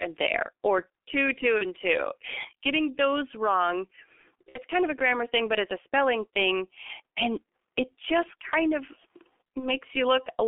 and there, or two, two, and two. Getting those wrong, it's kind of a grammar thing, but it's a spelling thing. And it just kind of makes you look a